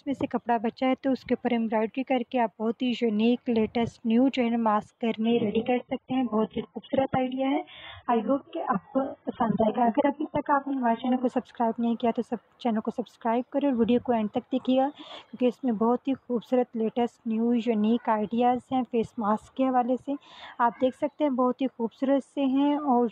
में से कपड़ा बचा है तो उसके ऊपर एम्ब्रॉयडरी करके आप बहुत ही यूनिक लेटेस्ट न्यू जो है मास्क घर में रेडी कर सकते हैं बहुत ही खूबसूरत आइडिया है आई होप कि आपको पसंद आएगा अगर अभी तक आपने हमारे चैनल को सब्सक्राइब नहीं किया तो सब चैनल को सब्सक्राइब करें और वीडियो को एंड तक देखिएगा क्योंकि इसमें बहुत ही खूबसूरत लेटेस्ट न्यू यूनिक आइडियाज़ हैं फेस मास्क के हवाले से आप देख सकते हैं बहुत ही खूबसूरत से हैं और